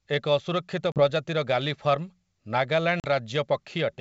ଏକ ଅସୁରକ୍ଷିତ ପ୍ରଜାତିର ଗାଲିଫର୍ମ, ନାଗାଲାଣ୍ଡର ରାଜ୍ୟ ପକ୍ଷୀ ଅଟେ